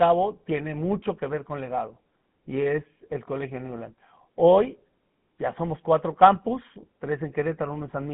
cabo tiene mucho que ver con legado y es el Colegio Newland. Hoy ya somos cuatro campus, tres en Querétaro, uno en San